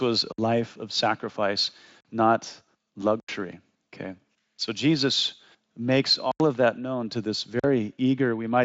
was a life of sacrifice, not luxury. Okay? So Jesus makes all of that known to this very eager, we might